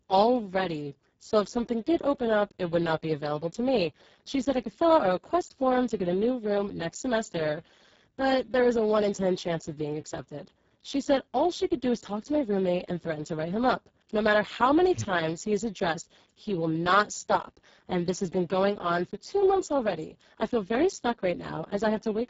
already. So if something did open up, it would not be available to me. She said I could fill out a request form to get a new room next semester, but there is a 1 in 10 chance of being accepted. She said all she could do is talk to my roommate and threaten to write him up. No matter how many times he is addressed, he will not stop. And this has been going on for two months already. I feel very stuck right now as I have to wake